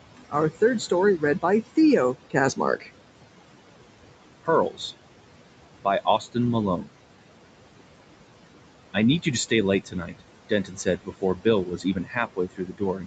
our third story read by Theo Kazmark. Pearls by Austin Malone. I need you to stay late tonight, Denton said before Bill was even halfway through the door into the